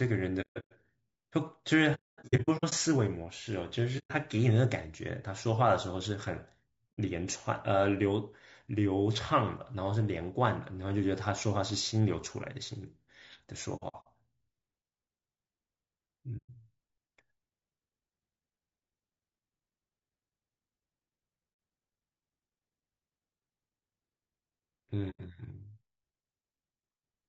这个人的，就就是他也不是说思维模式哦，就是他给你那个感觉，他说话的时候是很连串呃流流畅的，然后是连贯的，然后就觉得他说话是心流出来的心的说话。嗯嗯，嗯